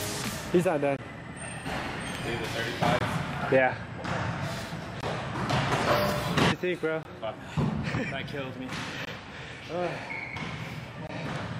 He's not done. Do the 35? Yeah. What do you think, bro? That killed me.